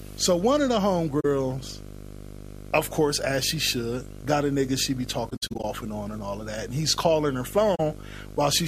So one of the homegirls of course, as she should, got a nigga she be talking to off and on and all of that. And he's calling her phone while she's